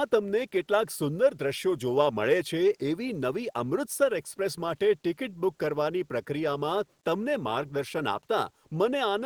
તમને કેટલાક સુંદર દૃશ્યો જોવા મળે છે, એવી નવી 'અમૃતસર એક્સપ્રેસ' માટે ટિકિટ બુક કરવાની પ્રક્રિયામાં તમને માર્ગદર્શન આપતાં મને